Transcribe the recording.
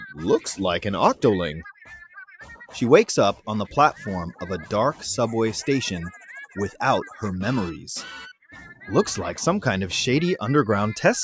looks like an Octoling. She wakes up on the platform of a dark subway station without her memories. Looks like some kind of shady underground test